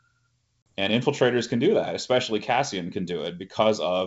And infiltrators can do that, especially Cassian can do it because of